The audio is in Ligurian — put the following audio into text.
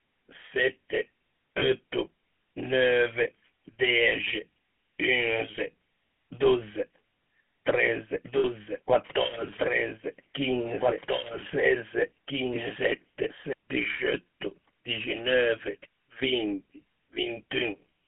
sette, eutto, neuve, dexe, unze, dozze, trezze, quattòrze, chinze, sezze, dïsette, dixeutto, dixineuve, vinti, vintiun,